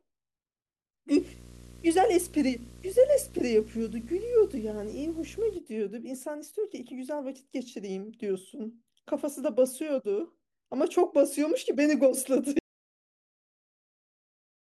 Gü- güzel espri güzel espri yapıyordu gülüyordu yani iyi hoşuma gidiyordu. İnsan istiyor ki iki güzel vakit geçireyim diyorsun kafası da basıyordu ama çok basıyormuş ki beni ghostladı